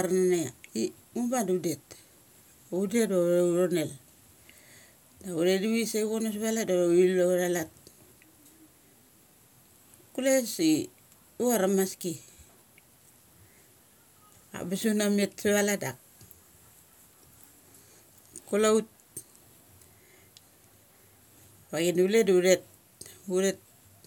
nana ia i, mubung da indet. Un det diva uthonel. Uthet ivi sai vono iat da uther uthi lu autha lat. Kule su ukuar ia maski. Bes una met suva lat dak, kulout va ini chule daini uthet. uthet